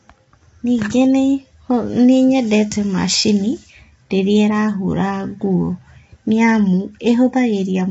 ningĩ nĩ nyendete macini ĩrĩa ĩrahũra nguo nĩ amu, ĩhũthagĩria